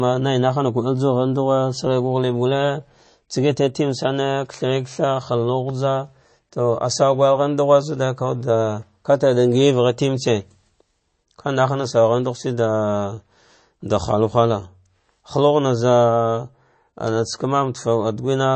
naina hna ka el jawa gharnɗughe saghi ga ghutibe gulle, tsegete timbe same, kagthan th kathar huw ghuja to ah saawa gur ghar ndughe zude kawnɗe kateɗa ngain vaha titese nkanahna saughartse da hatu halla, hamw naza anan tsa tafe saka digina